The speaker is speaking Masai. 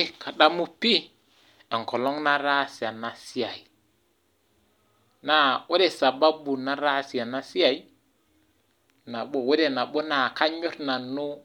kadamu pi enkolong nataasa enasai, naa ore sababu nataasie ena siai, ore nabo kanyor nanu